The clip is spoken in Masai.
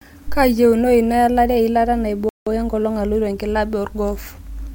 kaayieunoyu naelare eilata naibooyo enkolong' aloito enkilaab orgolf